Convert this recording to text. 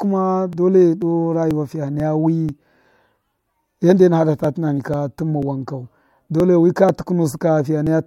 kuma dole doo rayuwa fiya naya wi yanda e fada ta tunani ka tuma wankau dole fiya nay aka tukṫnusṫ ka fiya naya